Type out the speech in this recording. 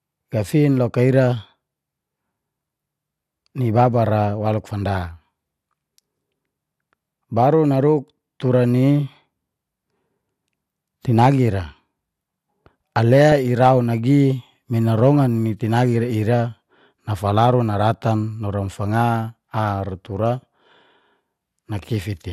gafin loka ira ni baba ra waluk fanda. Baru naruk tura ni tinagi ra, ale iraun nagi mina narongan ni tinagi ra ira nafalaru naratan noran fanga ar tura nakifit